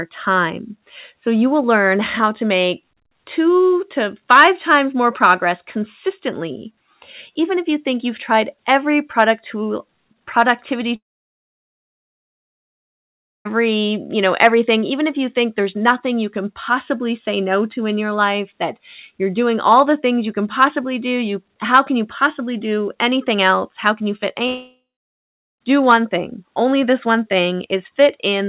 time. So you will learn how to make two to five times more progress consistently, even if you think you've tried every product tool productivity every you know everything even if you think there's nothing you can possibly say no to in your life that you're doing all the things you can possibly do you how can you possibly do anything else how can you fit anything do one thing, only this one thing, is fit in